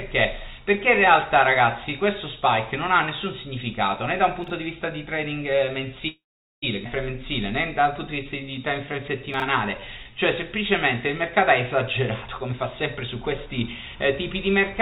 perché? Perché in realtà ragazzi questo spike non ha nessun significato né da un punto di vista di trading eh, mensile, frame mensile, né dal punto di vista di time frame settimanale, cioè semplicemente il mercato ha esagerato come fa sempre su questi eh, tipi di mercati,